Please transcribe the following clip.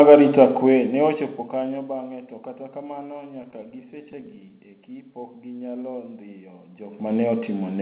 mag arita kwee ne ochopo kanyo bang'e to kata kamano nyaka gi sechegi eki pok giinyalodhiyo jok maneotimo